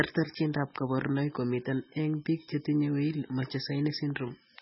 Terterchindab kaborunoik komiten eng' biik chetinye Weill Machesaini syndrome